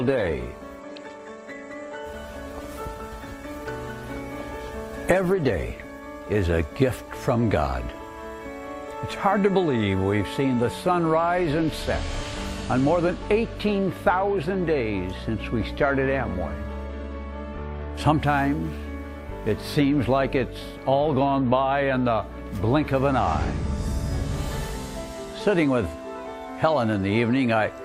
day. Every day is a gift from God. It's hard to believe we've seen the sun rise and set on more than 18,000 days since we started Amway. Sometimes it seems like it's all gone by in the blink of an eye. Sitting with Helen in the evening, I